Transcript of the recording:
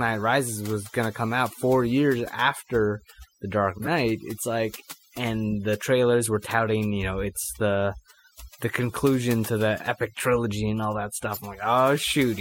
Knight Rises was gonna come out four years after The Dark Knight, it's like and the trailers were touting, you know, it's the the conclusion to the epic trilogy and all that stuff. I'm like, oh shoot,